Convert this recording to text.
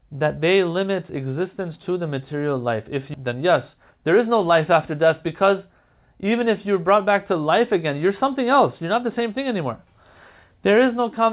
that they limit existence to the material life. If you then yes, there is no life after death because even if you're brought back to life again, you're something else. You're not the same thing anymore. There is no common